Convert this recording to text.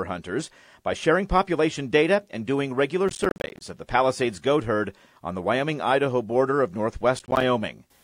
hunters by sharing population data and doing regular surveys of the Palisades goat herd on the Wyoming Idaho border of northwest Wyoming.